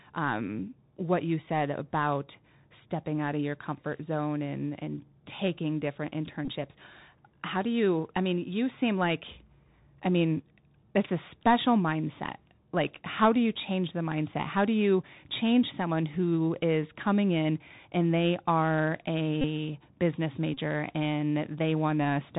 um, what you said about stepping out of your comfort zone and, and taking different internships. How do you, I mean, you seem like, I mean, it's a special mindset like how do you change the mindset how do you change someone who is coming in and they are a business major and they want to study